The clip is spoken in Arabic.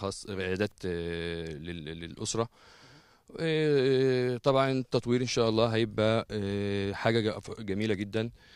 خاص عيادات آه، للاسره طبعا التطوير ان شاء الله هيبقى حاجه جميله جدا